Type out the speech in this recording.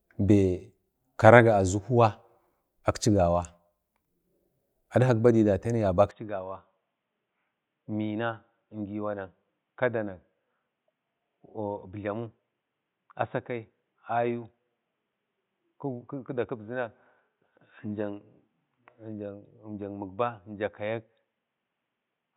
be karaga azu huwa akchi gawa adkak badai ya bakchi gawa, Mina, Ngiwanak, kadanak, əbjlamu, Asakai, Ayu kiba kigzina jak Mikba, kayak,